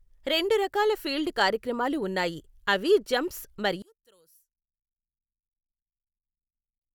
రెండు రకాల ఫీల్డ్ కార్యక్రమాలు ఉన్నాయి, అవి జంప్స్ మరియు త్రోస్.